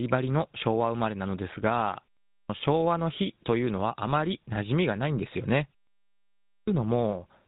リバリの昭和生まれなのですが、この昭和の日というのはあまり馴染みがないんですよね。うのも